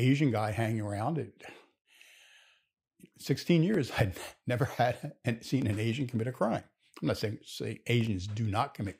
Asian guy hanging around, it, 16 years, I'd never had an, seen an Asian commit a crime. I'm not saying say Asians do not commit